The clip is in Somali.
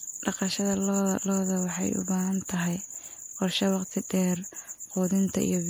Dhaqashada lo'da lo'da waxay u baahan tahay qorshe waqti dheer quudinta iyo